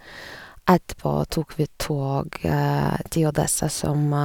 Etterpå tok vi toget til Odessa, som...